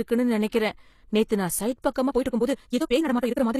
இருக்குன்னு நினைக்கிறேன். நேத்து நான் சைட் பக்கமா போயிட்டு இருக்கும்போது ஏதோ பேய் நடமாட்டம் இருக்குற மாதிரி